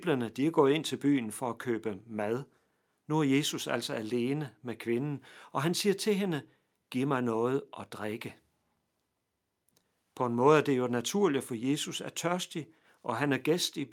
de er gået ind til byen for at købe mad. Nu er Jesus altså alene med kvinden, og han siger til hende, giv mig noget at drikke. På en måde er det jo naturligt, for Jesus er tørstig, og han er gæst i